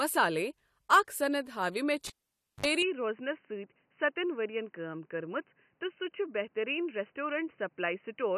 مَسالے، اكھ صند ہاوِ مے٘ جیری روزنس سٕتۍ سَتن ورین كٲم كٕرمٕژ تہٕ سٗہ چھٗ بہترین ریسٹورنٹ سپلایہ سٹور